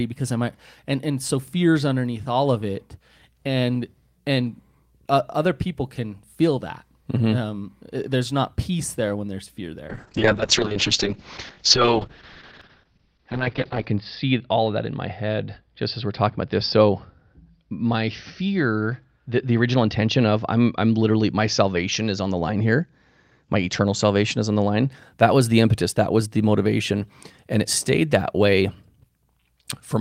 because I might. And and so fears underneath all of it, and and uh, other people can feel that. Mm-hmm. Um, uh, there's not peace there when there's fear there. Yeah, that's really interesting. So, and I can I can see all of that in my head just as we're talking about this. So, my fear, the, the original intention of I'm I'm literally my salvation is on the line here my eternal salvation is on the line. That was the impetus, that was the motivation. And it stayed that way for